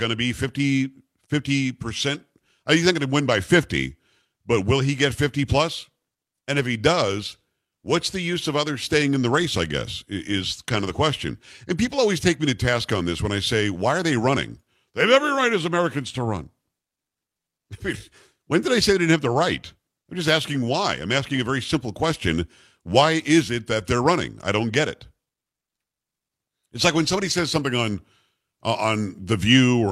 going to be 50 percent? Are you thinking to win by fifty, but will he get fifty plus? And if he does, what's the use of others staying in the race? I guess is kind of the question. And people always take me to task on this when I say, "Why are they running? They have every right as Americans to run." when did I say they didn't have the right? I'm just asking why. I'm asking a very simple question. Why is it that they're running? I don't get it. It's like when somebody says something on uh, on The View or